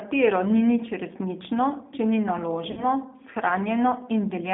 katero ni nič resnično, če ni naloženo, shranjeno in